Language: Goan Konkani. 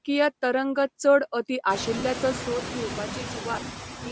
तरंग चड अती आशिल्ल्याचो सोद घेवपाची सुवात ही